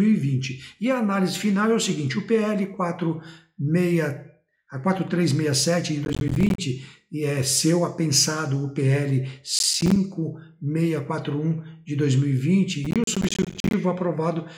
2020. E a análise final é o seguinte: o PL 463 a 4367 de 2020 e é, seu apensado, o PL 5641 de 2020, e o substitutivo aprovado